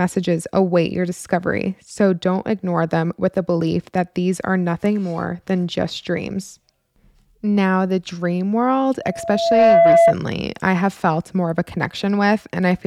messages await your discovery, so don't ignore them with the belief that these are nothing more than just dreams now the dream world, especially recently, I have felt more of a connection with. And I feel